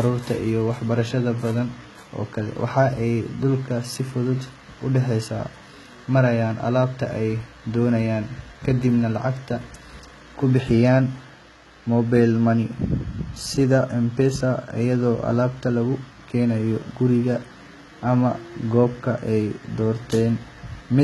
carruurta, iyo waxyaabo badan oo kale. Waxa ay dadku si fudud u dhex marayaan alaabta ay doonayaan, kadibna lacagta ku bixiyaan mobile money sida M-Pesa, iyadoo alaabta loogu keeno gurigooda ama goobta ay doorteen.